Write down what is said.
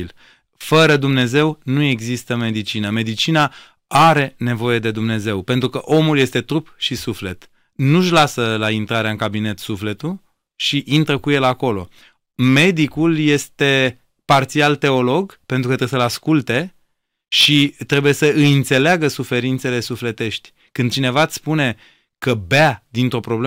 Fără Dumnezeu nu există medicină. Medicina are nevoie de Dumnezeu, pentru că omul este trup și suflet nu-și lasă la intrarea în cabinet sufletul și intră cu el acolo. Medicul este parțial teolog, pentru că trebuie să-l asculte și trebuie să îi înțeleagă suferințele sufletești. Când cineva îți spune că bea dintr-o problemă